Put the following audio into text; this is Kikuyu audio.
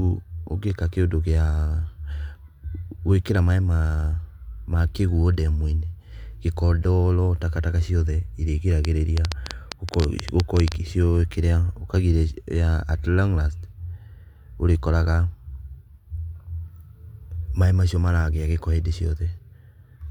ũngĩka kĩũndũ gĩa gũĩkĩra maĩ ma kĩguũ demu-inĩ, gĩko, ndoro, takataka ciothe, irĩgiragĩrĩria gũkorwo ikĩ kĩrĩa at long last ũrĩkoraga maĩ macio maragĩa gĩko hĩndĩ ciothe.